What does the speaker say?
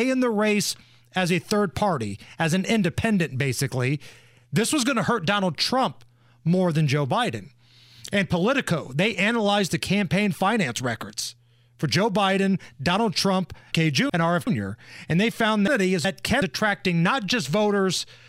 in the race as a third party, as an independent, basically, this was going to hurt Donald Trump more than Joe Biden. And Politico, they analyzed the campaign finance records for Joe Biden, Donald Trump, and RFK Jr. And they found that Kennedy is attracting not just voters